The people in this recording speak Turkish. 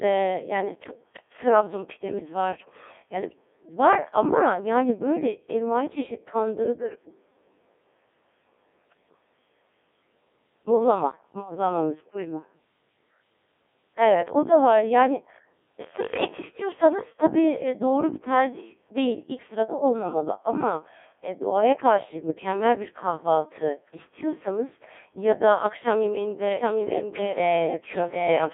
yani çok Trabzon pidemiz var. Yani var ama yani böyle envai çeşit tandırıdır. Muhlama. Muhlamamız kuyma. Evet o da var. Yani E, Sırf et istiyorsanız tabii e, doğru bir tercih değil. İlk sırada olmamalı ama e, doğaya karşı mükemmel bir kahvaltı istiyorsanız ya da akşam yemeğinde işte pide, köfte,